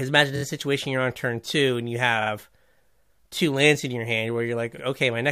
imagine a situation you're on turn two and you have two lands in your hand where you're like, okay, my